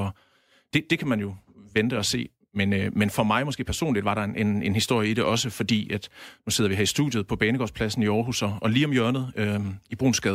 det, det kan man jo vente og se. Men, øh, men for mig måske personligt var der en, en, en historie i det også, fordi at nu sidder vi her i studiet på Banegårdspladsen i Aarhus, og, og lige om hjørnet øh, i Brunsgade